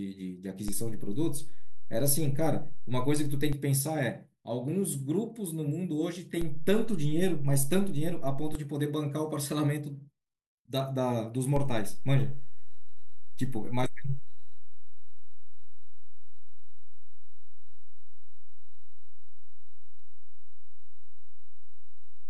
de, de, de aquisição de produtos, era assim, cara, uma coisa que tu tem que pensar é, alguns grupos no mundo hoje têm tanto dinheiro, mas tanto dinheiro, a ponto de poder bancar o parcelamento da, da- dos mortais, manja. Tipo, mas